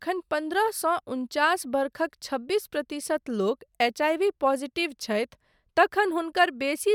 जखन पन्द्रह सँ उनचास बरखक छब्बीस प्रतिशत लोक एचआईवी पॉजिटिव छथि, तखन हुनकर बेसी